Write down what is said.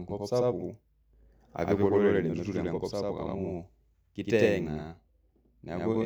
enkop sapuk. apik olorere metuturo enkop sapuk. amu kiteeng naa, neeku